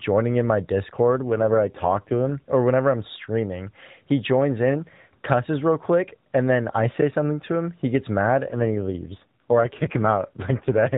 joining in my Discord whenever I talk to him or whenever I'm streaming. He joins in, cusses real quick, and then I say something to him. He gets mad, and then he leaves, or I kick him out, like today.